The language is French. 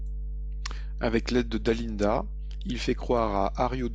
Avec l'aide de Dalinda, il fait croire à Ariodante